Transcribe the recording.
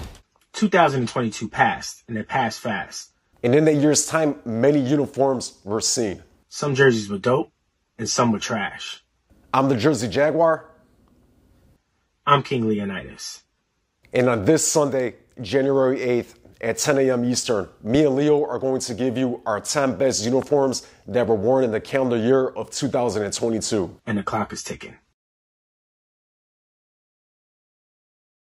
2022 passed, and it passed fast. And in that year's time, many uniforms were seen. Some jerseys were dope, and some were trash. I'm the Jersey Jaguar. I'm King Leonidas. And on this Sunday, January 8th, at 10 a.m. Eastern, me and Leo are going to give you our 10 best uniforms that were worn in the calendar year of 2022. And the clock is ticking.